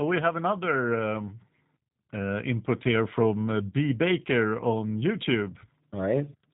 Oh, we have another um, uh, input here from uh, B Baker on YouTube. All right.